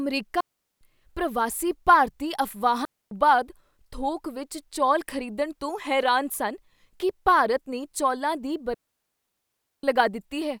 America ਪ੍ਰਵਾਸੀ ਭਾਰਤੀ ਅਫਵਾਹਾਂ ਬਾਅਦ ਥੋਕ ਵਿੱਚ ਚੌਲ ਖ਼ਰੀਦਣ ਤੋਂ ਹੈਰਾਨ ਸਨ ਕੀ ਭਾਰਤ ਨੇ ਚੌਲਾਂ ਦੀ ਲਗਾ ਦਿੱਤੀ ਹੈ।